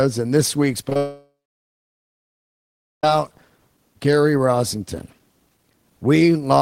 And this week's bonus about Gary Rossington. We